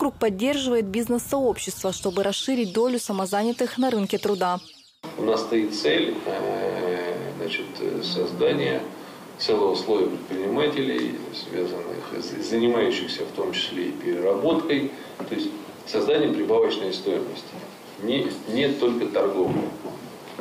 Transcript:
поддерживает бизнес-сообщество, чтобы расширить долю самозанятых на рынке труда. У нас стоит цель э, значит, создания целого слоя предпринимателей, связанных, занимающихся в том числе и переработкой, то есть созданием прибавочной стоимости. Не, не только торговли.